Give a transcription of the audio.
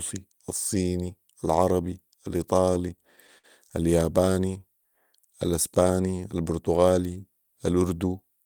،الصيني، العربي، الايطالي ،الياباني ،الإسباني ،البرتغالي ،الاردو،